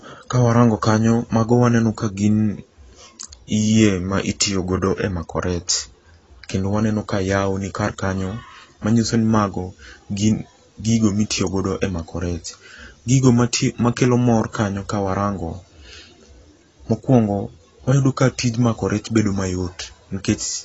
Ka warango kanyo, mago waneno ka gin yie ma itiyo godo e mako rech. Kendo waneno ka yawo ni kar kanyo, manyiso ni mago gin gigo mitiyo godo e mako rech. Gigo makelo mor kanyo ka warang'o, mokwongo wayudo ka tij mako rech bedo mayot nikech